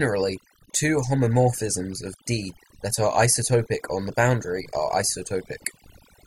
generally, two homeomorphisms of "D" that are isotopic on the boundary are isotopic.